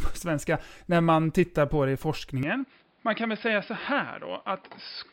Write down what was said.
på svenska, när man tittar på det i forskningen. Man kan väl säga så här då, att ska